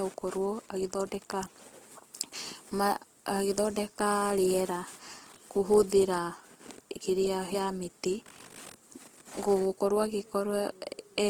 gũkorwo agĩthondeka agĩthondeka rĩera kũhũthĩra kĩrĩa ya mĩtĩ, gũkorwo agĩkorwo